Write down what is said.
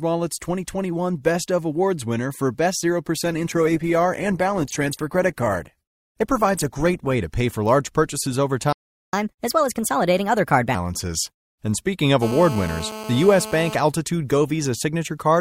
NerdWallet's 2021 Best of Awards winner for Best 0% Intro APR and Balance Transfer Credit Card. It provides a great way to pay for large purchases over time, as well as consolidating other card balances. And speaking of award winners, the U.S. Bank Altitude Go Visa Signature Card